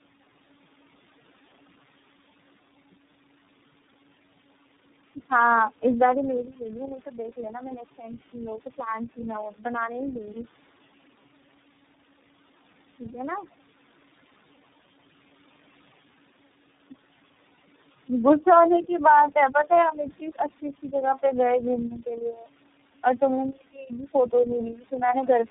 हाँ इस बार ही मेरी लेनी है नहीं तो देख लेना मैं नेक्स्ट टाइम तुम लोगों को प्लान बनाऊ बनाने नहीं दूंगी ठीक है ना गुस्सा होने की बात है पता है हम इतनी अच्छी अच्छी जगह पे गए घूमने के लिए और तुमने मेरी एक भी फोटो नहीं ली फिर मैंने घर